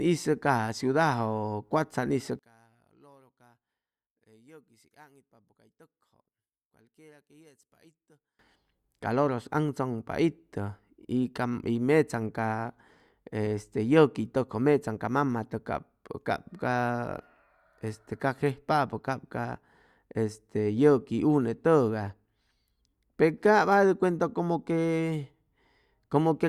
hizʉ caja ciudajʉ cuatza ʉn hizʉ ca loro ca yʉquis hʉy aŋitpapʉ cay tʉkjʉ cualquiera que yechpa itʉ ca loros aŋchʉŋpa itʉ y ca mechaaŋ ca este yʉqui tʉkjʉ mechaaŋ ca mama tʉg cap cap ca este cac jejpapʉ cap ca este yʉqui unetʉgay pe cap aj de cuanta como que como que